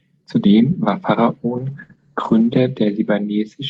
Zudem war Pharaon Gründer der